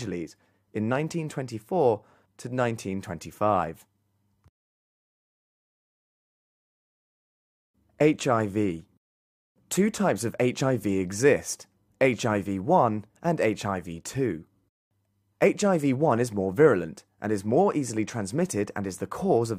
Angeles in 1924 to 1925. HIV. Two types of HIV exist, HIV-1 and HIV-2. HIV-1 is more virulent and is more easily transmitted and is the cause of